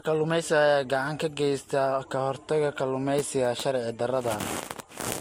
kalluumeysiga ayaa gacan ka geysta ka hortagga kalluumeysiga sharci darrada ah.